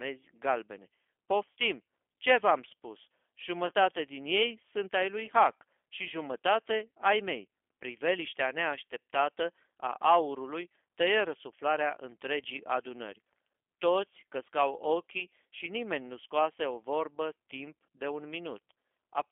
monezi galbene. Poftim! Ce v-am spus? Jumătate din ei sunt ai lui Hac și jumătate ai mei. Priveliștea neașteptată a aurului tăie răsuflarea întregii adunări. Toți căscau ochii și nimeni nu scoase o vorbă timp de un minut.